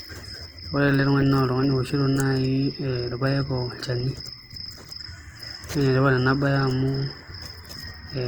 ore ele tung'ani naa eoshito irpaek olchani naa enetipat ena baye amu